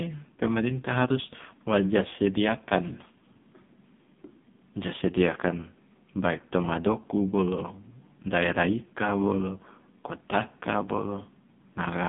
pemerintah harus wa ja sediakan ja sediakan baik toma doku bolo, daerah ika bolo, kotaka bolo, nagara,